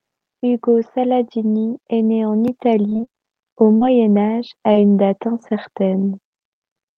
Ugo Saladini est né en Italie, au Moyen Âge, à une date incertaine.